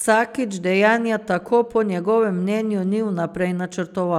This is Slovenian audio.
Cakić dejanja tako po njegovem mnenju ni vnaprej načrtoval.